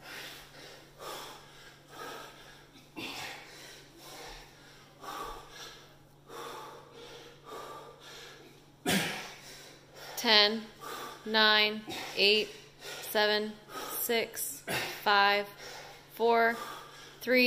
Ten, nine, eight, seven, six, five, four, three,